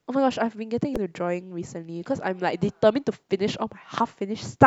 oh-my-gosh I have been getting into drawing recently cause I'm like determined to finish off half finished stuff